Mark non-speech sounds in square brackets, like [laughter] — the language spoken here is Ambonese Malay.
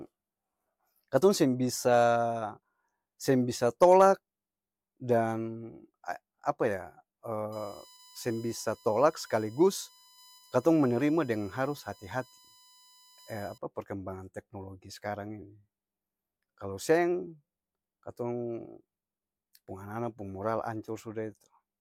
katong seng bisa seng bisa tolak dan apa ya? [hesitation] seng bisa tolak sekaligus, katong menerima deng harus hati-hati, [hesitation] apa perkembangan teknologi s'karang ini, kalo seng katong pung ana-ana pung moral ancor suda itu